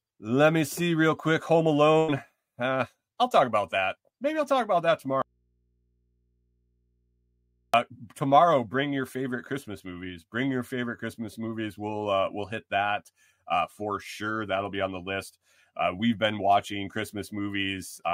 Let me see real quick. Home Alone. Uh, I'll talk about that. Maybe I'll talk about that tomorrow. Uh, tomorrow, bring your favorite Christmas movies. Bring your favorite Christmas movies. We'll uh, we'll hit that uh, for sure. That'll be on the list. Uh, we've been watching Christmas movies.